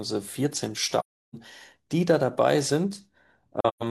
14 Staaten, die da dabei sind ähm,